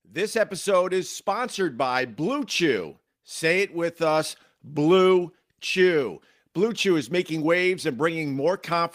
This episode is sponsored by Blue Chew. Say it with us Blue Chew. Blue Chew is making waves and bringing more confidence